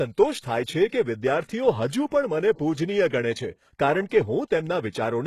સંતોષ થાય છે કે વિદ્યાર્થીઓ હજુ પણ મને પૂજનીય ગણે છે, કારણ કે હું તેમના વિચારોને